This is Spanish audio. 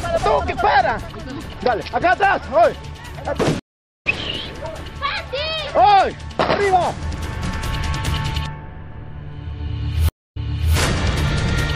acá atrás, ¡Arriba!